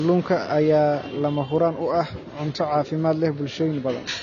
Kalluunka ayaa lama huraan u ah cunto caafimaad leh bulshooyin badan.